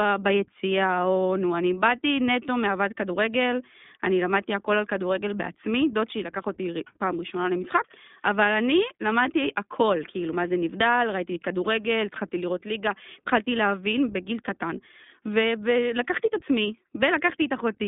ב, ביציאה, או נו, אני באתי נטו מעבד כדורגל, אני למדתי הכל על כדורגל בעצמי, דוד שלי לקח אותי פעם ראשונה למשחק, אבל אני למדתי הכל, כאילו, מה זה נבדל, ראיתי כדורגל, התחלתי לראות ליגה, התחלתי להבין בגיל קטן. ו, ולקחתי את עצמי, ולקחתי את אחותי,